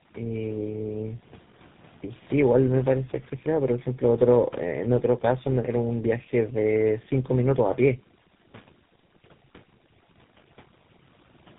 Y Y sí, igual me parece exagerado, pero por ejemplo, otro, eh, en otro caso me- era un viaje de cinco minutos a pie.